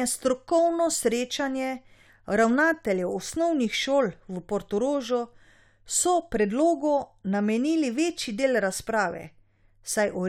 strokovno srečanje ravnateljev osnovnih šol v Portorožu so predlogu namenili večji del razprave, saj